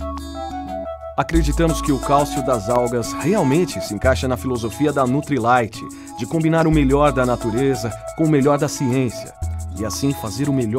Acreditamos que o cálcio das algas realmente se encaixa na filosofia da Nutrilite, de combinar o melhor da natureza com o melhor da ciência, e assim fazer o melhor